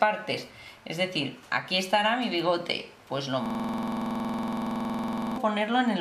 partes. Es decir, aquí estará mi bigote, pues lo ponerlo en el